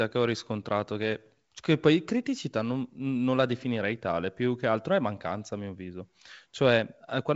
che ho riscontrato che che poi criticità non, non, la definirei tale, più che altro è mancanza a mio avviso. Cioè, eh, quando